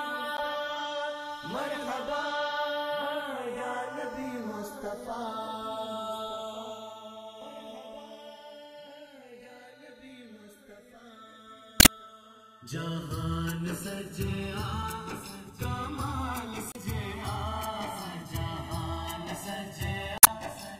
जहाँ मान सजे आ कमाल सजे आ जहान सजे आ